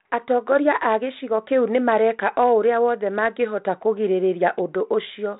Atongoria a gĩcigo kĩu nĩ mareka o ũrĩa wothe mangĩhota kũgirĩrĩria ũndũ ũcio.